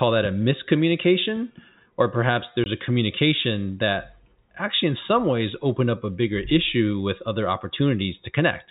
call that a miscommunication or perhaps there's a communication that actually in some ways opened up a bigger issue with other opportunities to connect